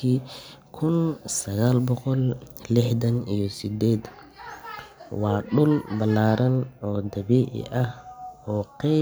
kun sagaal boqol lixdan iyo siddeed. Waa dhul ballaaran oo dabiici ah oo qayb